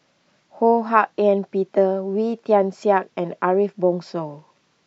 Ho Hak Ean Peter Wee Tian Siak and Ariff Bongso